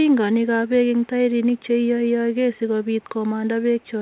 keringonikap beek eng' tairinik cheiyoioge sikobit komanda beek